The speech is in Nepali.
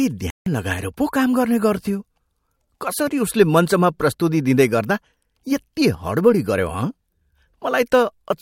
ध्यान लगाएर पो काम गर्ने गर्थ्यो। कसरी उसले मञ्चमा प्रस्तुति दिँदैगर्दा यति हडबडी गऱ्यो, हँ? मलाई त